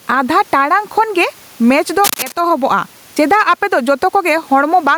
ᱟᱫᱷᱟ ᱴᱟᱲᱟᱝ ᱠᱷᱟᱱ ᱜᱮ ᱢᱮᱪ ᱫᱚ ᱮᱛᱚᱦᱚᱯᱚᱜᱼᱟ ᱾ ᱪᱮᱫᱟᱜ ᱟᱯᱮ ᱫᱚ ᱡᱚᱛᱚ ᱠᱚᱜᱮ ᱦᱚᱲᱢᱚ ᱵᱟᱝ